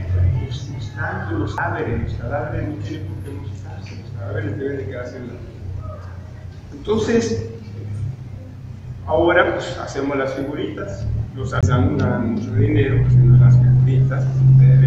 buscando eh, los cadáveres, los cadáveres no tienen por qué mostrarse, los cadáveres deben de quedarse Entonces, ahora pues hacemos las figuritas, los artesanos dan mucho dinero haciendo las figuritas,